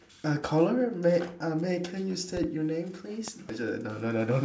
uh caller may uh may can you state your name please actually no no no don't